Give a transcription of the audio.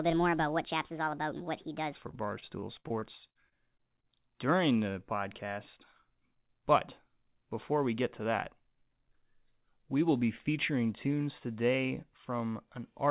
bit more about what Chaps is all about and what he does for Barstool Sports during the podcast. But before we get to that, we will be featuring tunes today from an